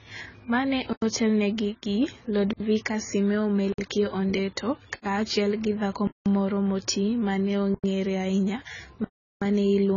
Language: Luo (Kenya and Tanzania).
Ma ne otelnegi gi Lodvikus Simeo Melkio Ondetto kaachiel gi dhako moro moti ma ne ong'ere ahinya ma ne iluongo